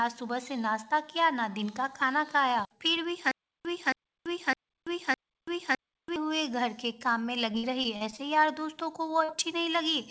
सुबह से नाश्ता किया ना दिन का खाना खाया फिर भी हुए घर के काम में लगी रही ऐसे यार दोस्तों को वो अच्छी नहीं लगी